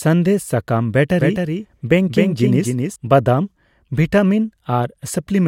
ᱥᱟᱸᱫᱮᱫ ᱥᱟᱠᱟᱢ, battery, baking ᱡᱤᱱᱤᱥ, ᱵᱟᱫᱟᱢ; ᱵᱷᱤᱴᱟᱢᱤᱱ ᱟᱨ ᱥᱟᱯᱯᱞᱤᱢᱮᱱᱴ,